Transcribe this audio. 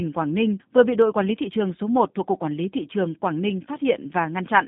Quảng Ninh vừa bị đội quản lý thị trường số 1 thuộc Cục Quản lý Thị trường Quảng Ninh phát hiện và ngăn chặn.